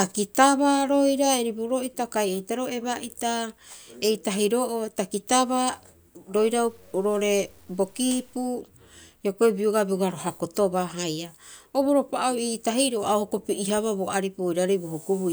kitabaa roira animal ita kai eitaroo eba'ita, ei tahiro'oo ta kitabaa roirau roo'ore bo kiipu. Hioko'i biogaa bioga ro hakotobaa haia. O boropa'oo ii tahiroo a o hokopi'e- haaba bo aripu oiraarei bo hukubuu